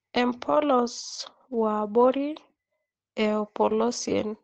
Empolos wo abori e opolosien.